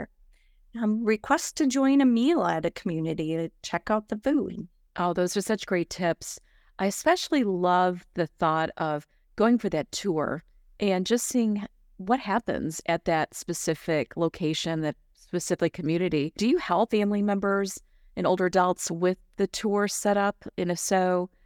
Um, request to join a meal at a community to check out the food. Oh, those are such great tips. I especially love the thought of going for that tour and just seeing what happens at that specific location, that specific community. Do you help family members in older adults with the tour set up? And if so,